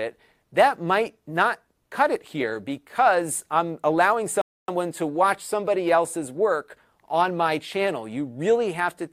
it, that might not cut it here because I'm allowing someone to watch somebody else's work on my channel. You really have to